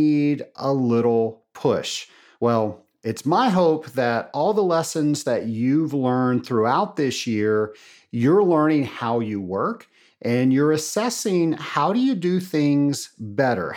need a little push. Well, it's my hope that all the lessons that you've learned throughout this year, you're learning how you work and you're assessing how do you do things better?